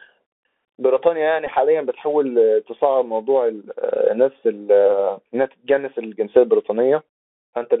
بريطانيا يعني حاليا بتحاول آه، تصعب موضوع ال- آه، الناس انها تتجنس الجنسيه البريطانيه فانت